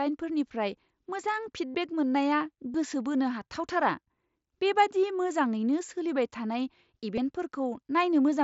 क्लाइन्टफोरनिफ्राय मोजां फिडबेक मोननाया गोसो बोनो हाथावथावथार। बेबादि मोजाङैनो सोलिबाय थानाय इभेन्टफोरखौ नायनो मोजां